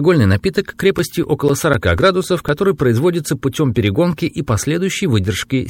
алкогольный напиток крепости около 40 градусов, который производится путем перегонки и последующей выдержки